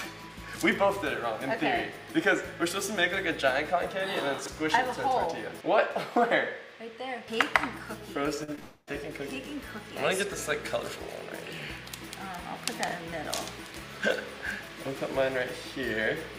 We both did it wrong, in okay. theory. Because we're supposed to make like a giant cotton candy and then squish it to a, tortilla. What? Where? Right there. Cake and cookie. Frozen, cake and cookie. Cake and cookie. I want to get this like colorful one right here. Um, I'll put that in the middle. I'll put mine right here.